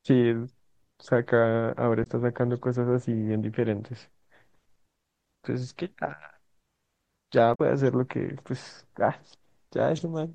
Sí, él saca, ahora está sacando cosas así bien diferentes. pues es que ya, ya puede hacer lo que, pues, ah, ya es un man